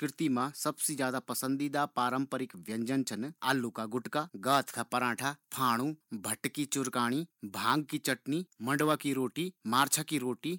मा सब्सिडी ज्यादा पसंदीदा पारम्परिक भोजन छन अरसा रोट आलू का गुटका भट्ट की चूरकानी फाणु कढ़ी